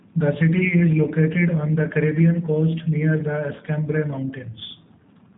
The city is located on the Caribbean coast near the Escambray Mountains.